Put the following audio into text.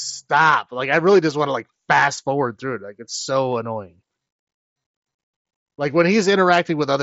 stop. Like, I really just want to like fast forward through it. Like it's so annoying. Like when he's interacting with other